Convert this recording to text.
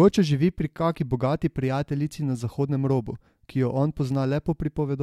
Mogoče živi pri kaki bogati prijateljici na zahodnem robu, ki jo on pozna le po